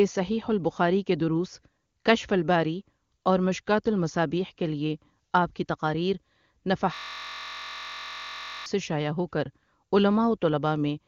صحیح البخاری کے دروس کشف الباری اور مشکوٰة المصابیح کے لیے آپ کی تقاریر نفحات سے شائع ہو کر علما و طلبا میں